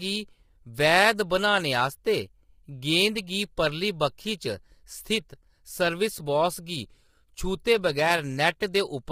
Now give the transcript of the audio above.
गी वैध बनाने आस्तै गेंद गी परली बक्खी च स्थित सर्विस बॉक्स गी छूह्‌‌‌ते बगैर नैट्ट दे